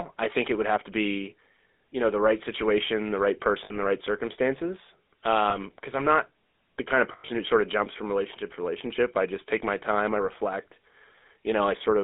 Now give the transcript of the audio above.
I think it would have to be, you know, the right situation, the right person, the right circumstances. Um, because I'm not the kind of person who sort of jumps from relationship to relationship. I just take my time, I reflect, you know, I sort